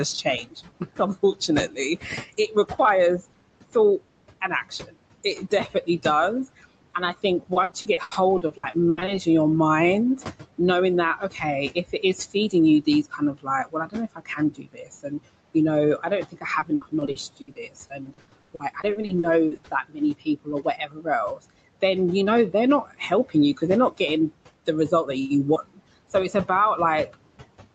just change. Unfortunately, it requires thought and action. It definitely does. And I think once you get hold of like managing your mind, knowing that, okay, if it is feeding you these kind of like, well, I don't know if I can do this. And, you know, I don't think I have enough knowledge to do this. And like, I don't really know that many people or whatever else. Then, you know, they're not helping you because they're not getting the result that you want. So it's about like